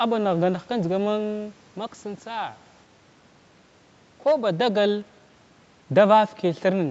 agha ba nəgh ga nəgh ga nəgh ka njzgam maksəntsa ko ba dagal davakən thirnən